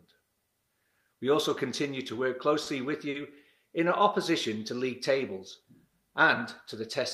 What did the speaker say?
We also continue to work closely with you in our opposition to league tables and to the testing